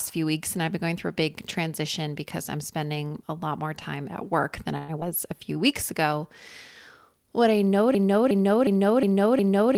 few weeks, and I've been going through a big transition because I'm spending a lot more time at work than I was a few weeks ago, what I noticed